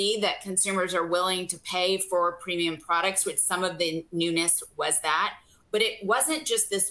that consumers are willing to pay for premium products, which some of the newness was that. But it wasn't just this